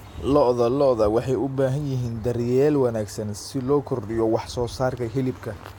Lo'da lo'da waxay u baahan yihiin daryeel wanaagsan si loo kordhiyo wax soo saarka hilibka.